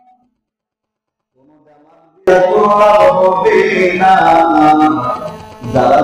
দিয়া তো হবে না